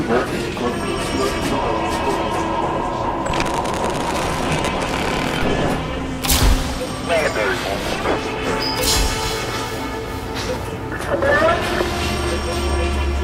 Negative.